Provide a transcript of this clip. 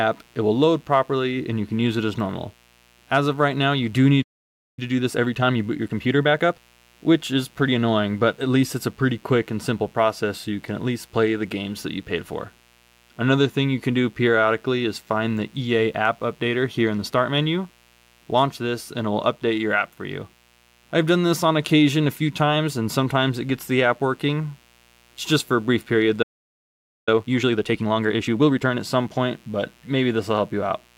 app, it will load properly and you can use it as normal. As of right now, you do need to do this every time you boot your computer back up, which is pretty annoying, but at least it's a pretty quick and simple process so you can at least play the games that you paid for. Another thing you can do periodically is find the EA app updater here in the start menu, launch this, and it will update your app for you. I've done this on occasion a few times, and sometimes it gets the app working. It's just for a brief period though, usually the taking longer issue will return at some point, but maybe this will help you out.